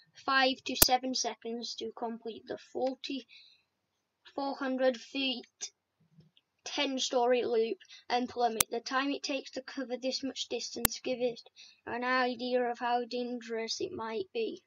five to seven seconds to complete the 40, 400 feet, 10 story loop and plummet. The time it takes to cover this much distance gives it an idea of how dangerous it might be.